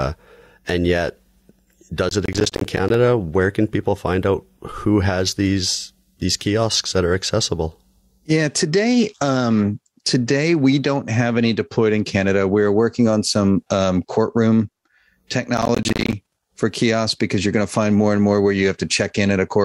and yet does it exist in Canada? Where can people find out who has these these kiosks that are accessible? Yeah, today um, today we don't have any deployed in Canada. We're working on some um, courtroom technology for kiosks because you're going to find more and more where you have to check in at a